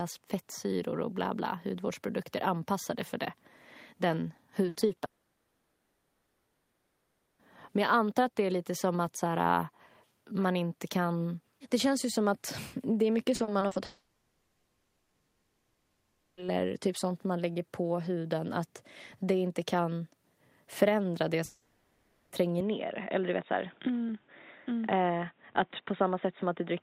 fettsyror och bla bla hudvårdsprodukter anpassade för det, den hudtypen. Men jag antar att det är lite som att så här, äh, man inte kan... Det känns ju som att det är mycket som man har fått eller typ sånt man lägger på huden. Att det inte kan förändra det tränger ner. Eller du vet så här, mm. Mm. Eh, att på samma sätt som att du dricker mycket